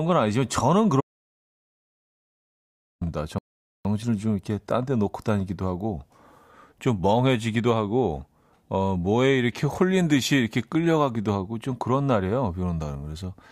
건 아니지만 저는 그런 없습니다. 정신을 좀 이렇게 딴 데 놓고 다니기도 하고 좀 멍해지기도 하고 어 뭐에 이렇게 홀린 듯이 이렇게 끌려가기도 하고 좀 그런 날이에요. 비 오는 날은 그래서